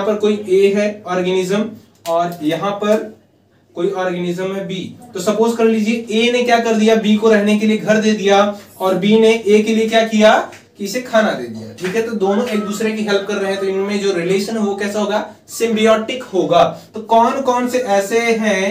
पर कोई ए है ऑर्गेनिज्म और यहां पर कोई ऑर्गेनिज्म है बी तो सपोज कर लीजिए ए ने क्या कर दिया बी को रहने के लिए घर दे दिया और बी ने ए के लिए क्या किया कि इसे खाना दे दिया ठीक है तो दोनों एक दूसरे की हेल्प कर रहे हैं तो इनमें जो रिलेशन है वो कैसा होगा सिम्बियोटिक होगा तो कौन कौन से ऐसे